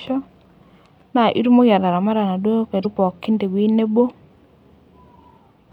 naa itumoki ataramata inaduoo kaitubulu pookin te wueji nebo,